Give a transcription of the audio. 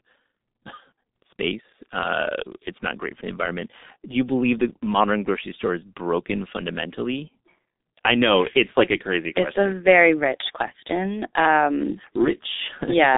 space. Uh, it's not great for the environment. Do you believe the modern grocery store is broken fundamentally? I know it's like a crazy question. It's a very rich question. Um, rich? yeah.